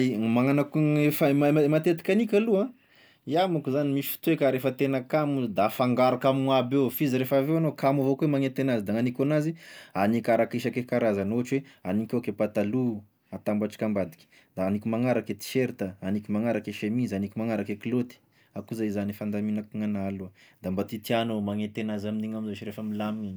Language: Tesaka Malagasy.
magnano akoa, gn- n ma- man- matetiky haniko aloha, iaho monko zany misy fotoy ka refa tena kamo da afangaroko amign'ao aby io, f'izy refa aveo anao kamo avao koa magnety an'azy, da gn'aniko anazy, haniko araky isaky karazany, ohatra hoe haniko ake pataloa, da atambatrik'ambadiky da haniko manaraky e tiserta, haniko magnaraky e semizy, haniko magnaraky e kilaoty a koa zay zany i fandaminako gn'agnahy aloha da mba tiàtiàgnao magnety an'azy amign'igny amzay satria efa milamign'izy.